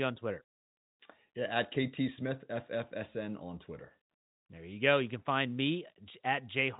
you on Twitter? Yeah, at KT Smith FFSN on Twitter. There you go. You can find me at J